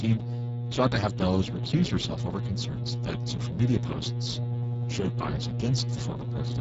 team sought to have Bellows recuse herself over concerns that social media posts showed bias against the former president.